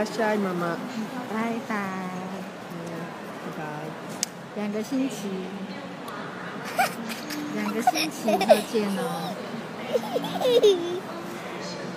っしゃいママ。バイバイ。两个星期，两个星期后见哦。